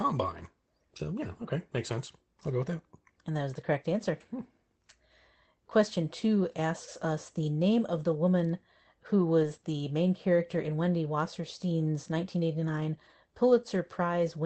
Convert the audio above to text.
combine. So yeah, okay, makes sense. I'll go with that. And that is the correct answer. Hmm. Question two asks us the name of the woman who was the main character in Wendy Wasserstein's 1989 Pulitzer Prize